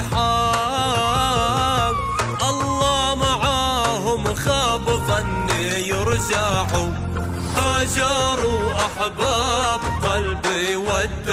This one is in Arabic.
الله معاهم خاب ظني يرجعوا هاجر وأحباب قلبي